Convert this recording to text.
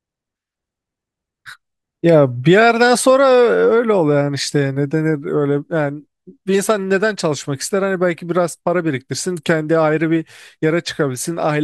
ya bir yerden sonra öyle oluyor yani işte neden öyle yani bir insan neden çalışmak ister hani belki biraz para biriktirsin kendi ayrı bir yere çıkabilsin aile